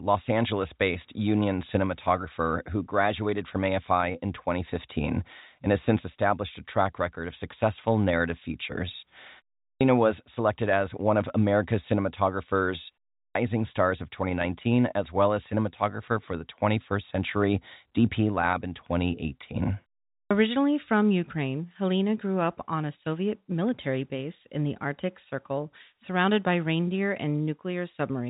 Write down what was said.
Los Angeles based union cinematographer who graduated from AFI in 2015 and has since established a track record of successful narrative features. Halyna was selected as one of America's cinematographers rising stars of 2019, as well as cinematographer for the 21st Century DP Lab in 2018. Originally from Ukraine, Halyna grew up on a Soviet military base in the Arctic Circle, surrounded by reindeer and nuclear submarines.